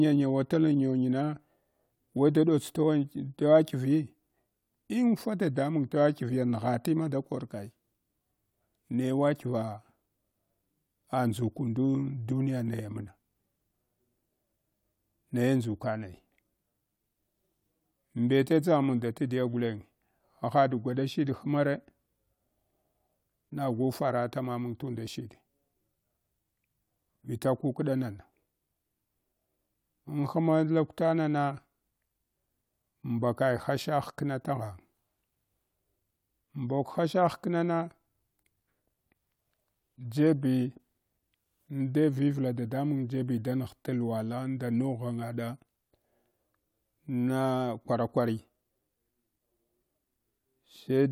nyanyawatalan nyonye na weda dots t’ wan tewadivi infa dadamang tuwadivya nghati ma da korkai, naye wadqiva andʒukundo duniya nayamn naye ndʒuka naya mbete dʒaghamang da tidya guleng? Hahaɗ mamang tund shiɗ vila kukda nana amhma lakwta nana, mbakai hasha hkna taghan, mbok hasha hkana jebi indai vivla dadamang jebi da nagh t’ luwa la nda nogh ghanga ɗa na kwara kwari hyee